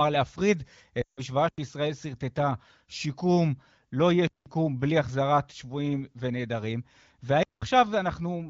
להפריד המשוואה שישראל שרטטה, שיקום, לא יהיה שיקום בלי החזרת שבויים ונעדרים, והאם עכשיו אנחנו